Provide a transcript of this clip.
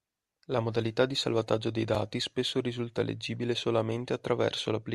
La modalità di salvataggio dei dati spesso risulta leggibile solamente attraverso